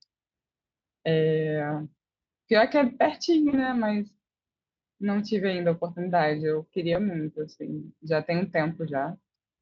É... Pior que é pertinho, Mas não tive ainda a oportunidade. Eu queria muito, assim. Já tem um tempo já.